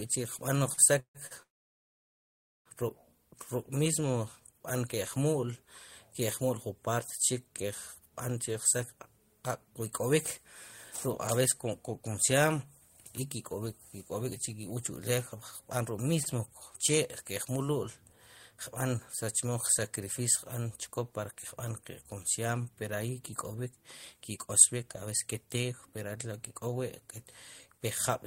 k'chi' y b'an wuk sok ruk' mimo queb'an ke'q mu'l jun parte chik qek b'an chi' ksok ruk' a veces ruk' como se llama y que kób'ik k'chi' ik'ob'ul qb'an ruk' mimo che' qmulul qb'an saber chemo sarcrificio qb'an chku chkop reck ke' keqb'ar ri como se llama pero ahi ke' k'ob'ik ki' k'osb'ik a veces ketew pero atre' tla' ke kowi' kpee jab'